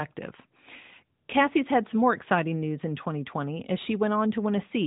perspective. Cassie's had some more exciting news in 2020 as she went on to win a seat